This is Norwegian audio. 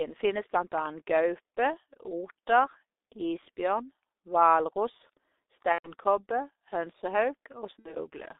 finnes blant annet gaupe, oter, isbjørn, hvalross, steinkobbe, hønsehauk og snøugle.